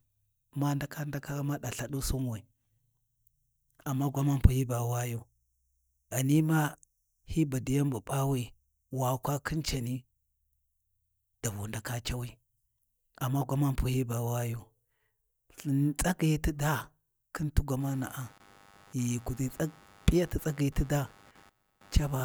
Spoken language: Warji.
ma ndaka ndaka maɗa lthaɗu Sinwi amma gwamana pu hi ba wayu, ghanima hi badiyan bu p‘awi wa kwa khin cani davu ndaka cawi, amma gwamani pu hi ba wayu, lthin tsagyi ti daa khin ti gwamana’a ghighu kuzi P’iyati tsagyi ti daa, caba